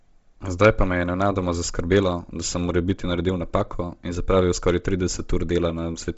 Zdaj pa me je nenadoma zaskrbelo, da sem morebiti naredil napako in zapravil skoraj trideset ur dela na